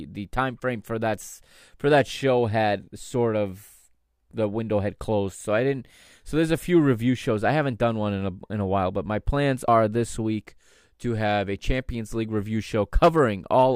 the time frame for that for that show had sort of the window had closed. So I didn't. So there's a few review shows. I haven't done one in a in a while, but my plans are this week to have a Champions League review show covering all